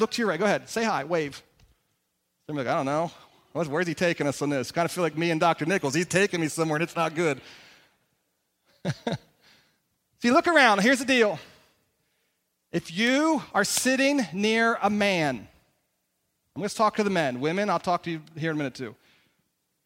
look to your right. Go ahead, say hi, wave. They're like, I don't know. Where's he taking us on this? Kind of feel like me and Dr. Nichols. He's taking me somewhere and it's not good. If you look around, here's the deal. If you are sitting near a man, I'm going to talk to the men. Women, I'll talk to you here in a minute too.